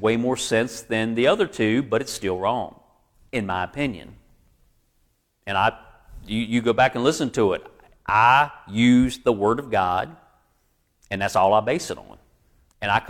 way more sense than the other two, but it's still wrong, in my opinion. And I you, you go back and listen to it. I use the Word of God, and that's all I base it on. And I